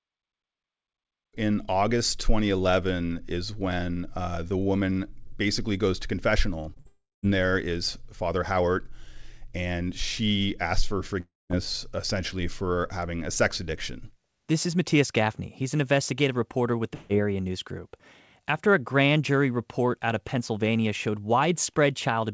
In August 2011 is when uh, the woman basically goes to confessional. In there is Father Howard, and she asks for forgiveness essentially for having a sex addiction. This is Matthias Gafni. He's an investigative reporter with the Bay Area News Group. After a grand jury report out of Pennsylvania showed widespread child